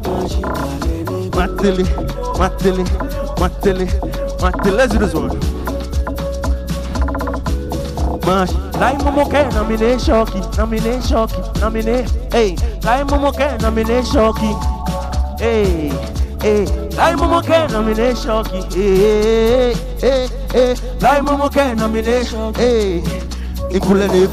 Matele, Matele, Matele. Mantele, mantele, let's do this one. Mash, like Momo K, nominate Shocky, nominate Shocky, nominate, hey, like Momo K, nominate Shocky, hey, hey, like Momo K, nominate Shocky, hey, hey, hey, like Momo K, nominate Shocky, hey. Inkulele